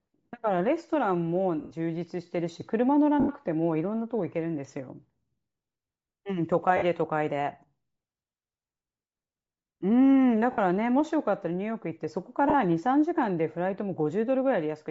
だからレストランも充実してるし、車乗らくてもいろんなとこ行けるんですよ。うん、都会で都会で。うん、だからね、もしよかったらニューヨーク行って、そこから2、3時間でフライトも50ドルぐらいで安く